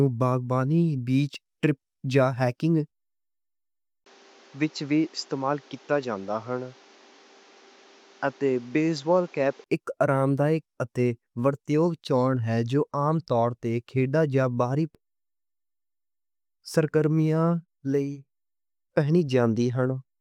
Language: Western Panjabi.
نوں باغبانی، بیچ، ٹرِپ جاں ہائکنگ وچ استعمال کیتا جاندا ہے۔ اتے بیس بال کیپ اک آرام دہ اتے ورت یوگ چون ہے، جو عام طور تے کھیڈ جاں باری سرگرمیاں لئی پہنی جاندی ہے۔